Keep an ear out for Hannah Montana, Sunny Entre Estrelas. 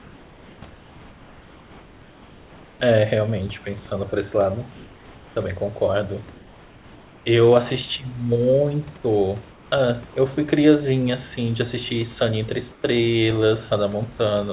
É, realmente, pensando por esse lado, também concordo. Eu assisti muito. Ah, eu fui criazinha, assim, de assistir Sunny Entre Estrelas, Hannah Montana,